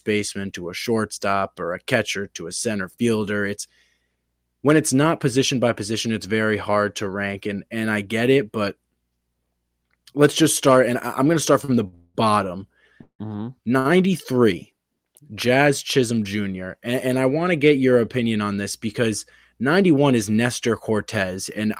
baseman to a shortstop or a catcher to a center fielder. It's when it's not position by position, it's very hard to rank and and I get it, but let's just start and I, am going to start from the bottom. Mm-hmm. 93 Jazz Chisholm Jr. And, and I want to get your opinion on this because 91 is Nestor Cortes, and